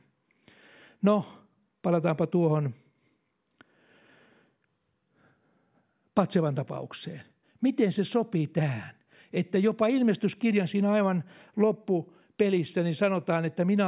No, palataanpa tuohon Patsevan tapaukseen. Miten se sopii tähän? Että jopa ilmestyskirjan siinä aivan loppu pelissä, niin sanotaan, että minä